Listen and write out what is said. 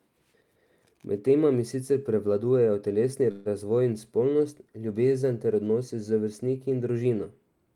Med temami sicer prevladujejo telesni razvoj in spolnost, ljubezen ter odnosi z vrstniki in družino.